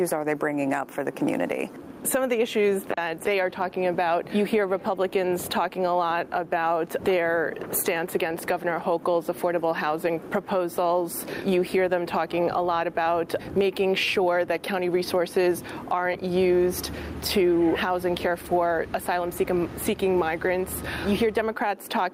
are they bringing up for the community? Some of the issues that they are talking about, you hear Republicans talking a lot about their stance against Governor Hochul's affordable housing proposals. You hear them talking a lot about making sure that county resources aren't used to house and care for asylum seeking migrants. You hear Democrats talking